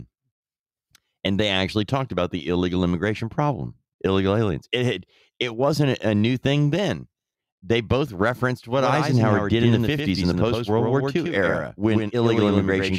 and they actually talked about the illegal immigration problem, illegal aliens. It had, it wasn't a new thing then. They both referenced what Eisenhower did in the 50s in the post World War II era when illegal immigration